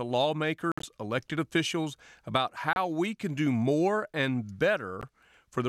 lawmakers, elected officials about how we can do more and better for the